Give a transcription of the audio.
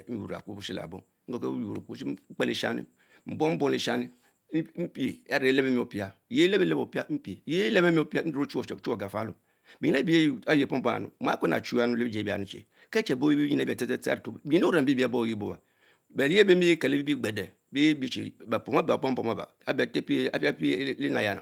lejuje mie mbon exubishie ens labo ngorkie nywon mikpeleshamis monong buny lechami mpren are lebemie opra, yuh eleber mie opis mpien, yohh elebebemu opiah pruch ochave chie agafalo, berrin ebie pom pom ebianunu, muakwen ovem ny! achnya leh jie yahun kechine bob bernyim ebia, teetse tre, biengin bien abobete bob bo, but yeh ebe bemeh kel-lebee pe gbeden fbie cue bepom eben apompom aber apie le enenaya nunu